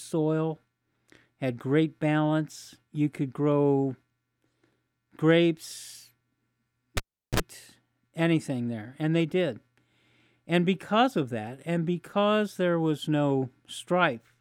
soil, had great balance. You could grow grapes, wheat, anything there. And they did. And because of that, and because there was no strife